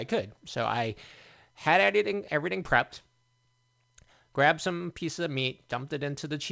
could. So I had everything everything prepped grab some pieces of meat, dumped it into the chia